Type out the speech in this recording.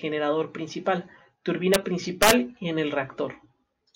generador principal, turbina principal y en el reactor.